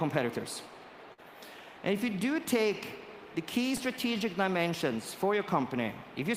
competitors. And if you do take the key strategic dimensions for your company, if you